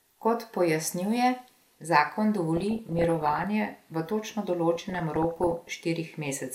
Kot pojasnjuje, zakon dovoli mirovanje v točno določenem roku štirih mesecev.